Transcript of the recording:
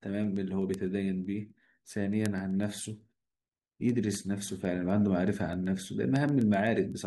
تمام اللي هو بيتدين بيه ثانيا عن نفسه يدرس نفسه فعلا يبقى عنده معرفة عن نفسه لأن أهم المعارف